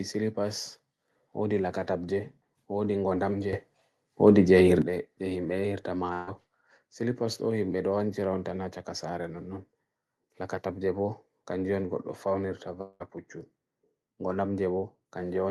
silipas, odi lagatab je, odi ngondam je, odi je ir le, je hi me irta mayo, silipas to hi me doan chirwantana chakasare nanun, lagatab je bo, kanjwany got lo fawn irta rapuchu, ngondam je bo, kanjwany